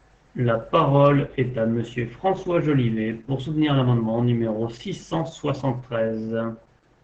La parole est à Monsieur François Jolivet, pour soutenir l’amendement numéro six cent soixante-treize.